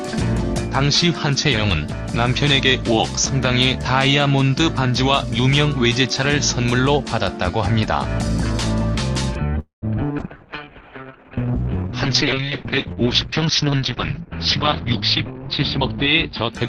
당시 한채영은 남편에게 5억 상당의 다이아몬드 반지와 유명 외제차를 선물로 받았다고 합니다. 한채영의 150평 신혼집은 시가 60, 70억대의 저택으로